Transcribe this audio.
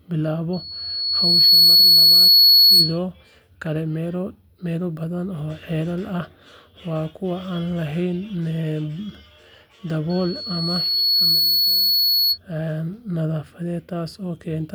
bilaabo hawsha mar labaad sidoo kale meelo badan oo ceelal ah waa kuwo aan lahayn dabool ama nidaam nadaafadeed taasoo keenta